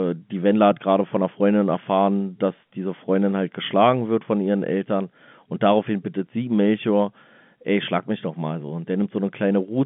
Äh, die Wendler hat gerade von einer Freundin erfahren, dass diese Freundin halt geschlagen wird von ihren Eltern. Und daraufhin bittet sie Melchior, ey, schlag mich doch mal so. Und der nimmt so eine kleine